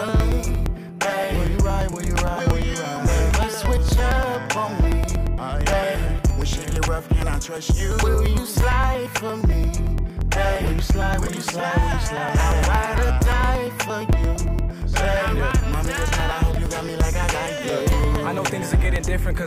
me, babe. Will you ride? Will you ride? Will, you ride? Will switch up on me, oh, babe? When shit get rough, can I trust you? Will you slide for me? Hey, when you slide, when you slide, when you slide. I'll ride or die for you, baby. Mommy, just night I hope you got me like I got you. I know things are getting different cause